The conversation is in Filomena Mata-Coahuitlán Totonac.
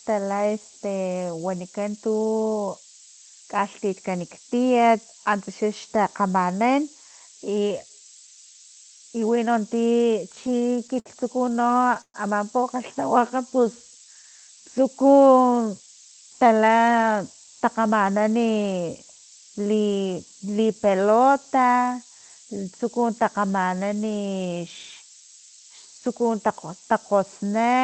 xtala este wanikan tu kalhtitkan tiet antsa xa xta kgamanan i, winon ti chi kilhtsuku no ama pokgalhtawakga pus tsuku, tala takgamanani li- li pelota tsuku takgamanani tsuku takgo takgosnan